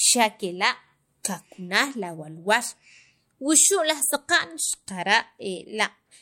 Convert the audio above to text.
xakela' kakunaj la walwal wuxu' laj saqa'n xaqaran laaq'